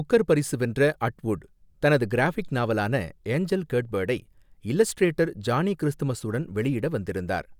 Booker பரிசு வென்ற Atwood, தனது கிராஃபிக் நாவலான ஏஞ்சல் கேட்பேர்ட் ஐ இல்லஸ்ட்ரேட்டர் ஜானி கிறிஸ்துமஸ் உடன் வெளியிட வந்திருந்தார்.